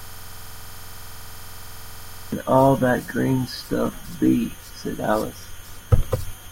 all that green stuff be?’ said Alice.